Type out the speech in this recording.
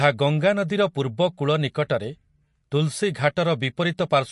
ଏହା ଗଙ୍ଗା ନଦୀର ପୂର୍ବ କୂଳ ନିକଟରେ, ତୁଲ୍‌ସୀ ଘାଟର ବିପରୀତ